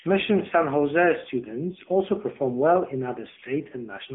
Mission San Jose students also perform well in other state and national